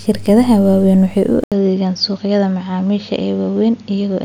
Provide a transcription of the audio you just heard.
Shirkadaha waaweyni waxay u adeegaan suuqyada macaamiisha ee waaweyn iyagoo